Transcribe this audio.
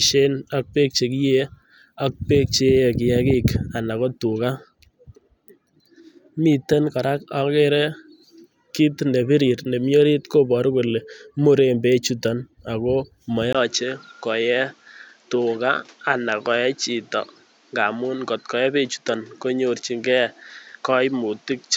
ak beek chekiyee, ak beek cheee kiyakik ana ko tuka, Miten kora akere kit nebirir nemi orit koboru kole muren beechuto ako moyoche koye tuka ana koe chito ngamun ngot koe bechuto konyorchingee koimutik